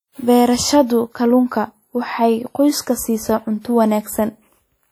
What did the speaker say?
Beerashada kalluunka waxay qoyska siisaa cunto wanaagsan.